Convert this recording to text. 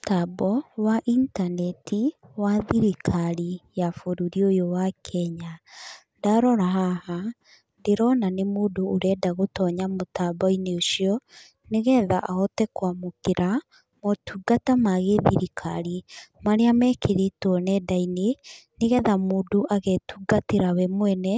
mũtambo wa intaneti wa thirikari ya bũrũri ũyũ wa Kenya. Ndarora haha ndĩrona nĩ mũndũ ũrenda gũtonya mutambo-inĩ ũcio nĩgetha ahote kwamũkĩra motungata ma gĩthirikari marĩa mekĩrĩtwo nenda-inĩ nĩgetha mũndũ agetungatĩra we mwene